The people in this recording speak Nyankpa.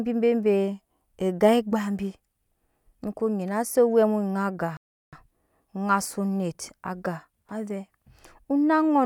bi bebe egan egbam bi ko nyina se owɛmu ŋai aga naiso onet aga avɛ ona